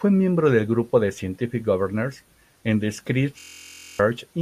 Fue miembro del grupo de Scientific Governors en The Scripps Research